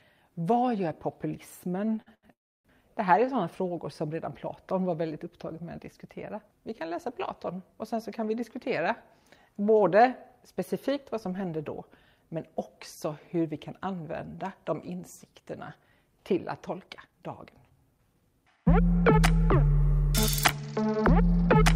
Vad gör populismen? Det här är sådana frågor som redan Platon var väldigt upptagen med att diskutera. Vi kan läsa Platon och sen så kan vi diskutera både specifikt vad som hände då men också hur vi kan använda de insikterna till att tolka dagen.